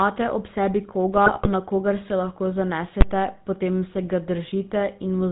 imate ob sebi koga, na kogar se lahko zanesete, potem se ga držite in mu